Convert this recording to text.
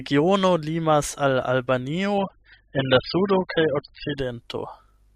regiono limas al Albanio en la sudo kaj okcidento.